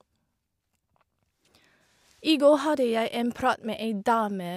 I går hadde jeg en prat med ei dame.